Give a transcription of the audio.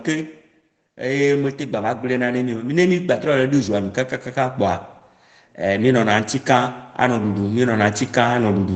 ke eye metem gba va gblena ne mi o. Ne mi gba trɔ le ɖo zoa nu kakakaka kpoa, e mi nɔna eŋti kam anɔ ɖuɖu, mi nɔna eŋti kam anɔ ɖuɖu